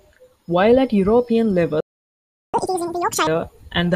While at European level it is in the Yorkshire and the